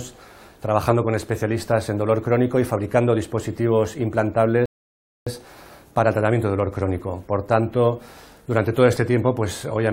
trabajando con especialistas en dolor crónico y fabricando dispositivos implantables para tratamiento de dolor crónico. Por tanto, durante todo este tiempo, pues obviamente